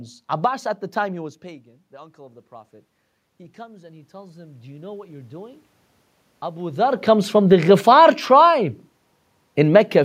Abbas at the time he was pagan, the uncle of the Prophet. He comes and he tells him, Do you know what you're doing? Abu Dhar comes from the Ghifar tribe. In Mecca,